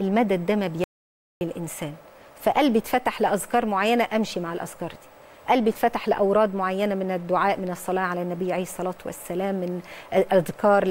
المدد ده ما بياتي للانسان فقلبي اتفتح لاذكار معينه امشي مع الاذكار دي قلبي اتفتح لاوراد معينه من الدعاء من الصلاه على النبي عليه الصلاه والسلام من اذكار لا